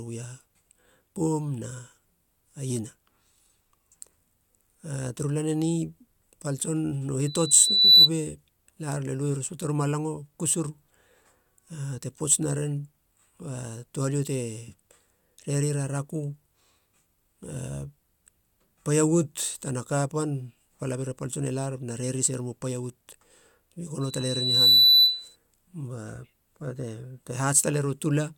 ria poum na iena, a turu lan eni pal tson no hitots no kukubei e lar e lar na lue söate rima lango, kusur bate pots naren ba touhaliou te rerira rakö, a paia uot, tana ka pan palabira pal tson e lar na reri na reri haseruma paia uot, mi gono talaren i han ba poata te hats taleri u tula